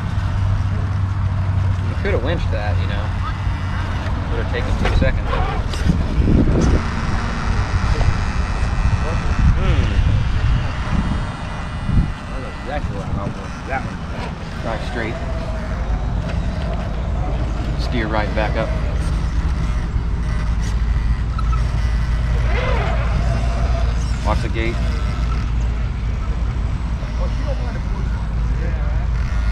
steer right back up. Watch the gate.